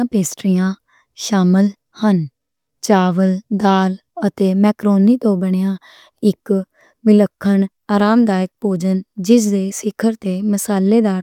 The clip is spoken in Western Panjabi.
پیسٹریاں شامل